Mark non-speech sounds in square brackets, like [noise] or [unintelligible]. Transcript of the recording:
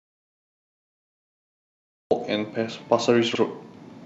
Walk and [unintelligible] Pasir Ris Road